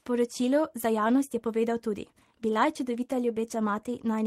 sporočilu za javnost je povedal tudi: "Bila je čudovita ljubeča mati najinih